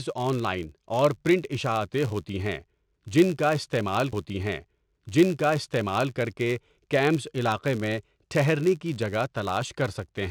on line اور print اشاعتیں ہوتی ہیں جن کا استعمال کر کے کیمپز علاقے میں ٹھہرنے کی جگہ تلاش کر سکتے